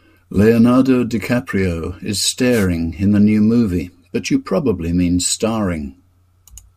Leonardo DiCaprio is staring in the new movie.